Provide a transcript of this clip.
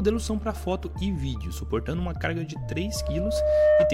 modelos são para foto e vídeo, suportando uma carga de 3 kg e tendo